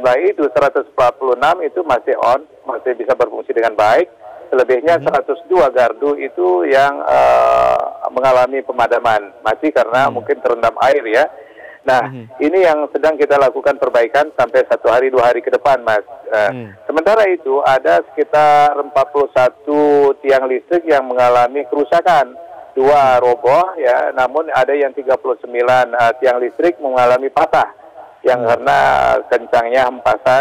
jumlah itu 146 itu masih on, masih bisa berfungsi dengan baik. Selebihnya 102 iya. gardu itu yang uh, mengalami pemadaman mati karena iya. mungkin terendam air ya. Nah, -hmm. ini yang sedang kita lakukan perbaikan sampai satu hari dua hari ke depan, Mas. Uh, hmm. Sementara itu ada sekitar 41 tiang listrik yang mengalami kerusakan dua hmm. roboh ya, namun ada yang 39 uh, eh, tiang listrik mengalami patah yang hmm. karena eh, kencangnya hempasan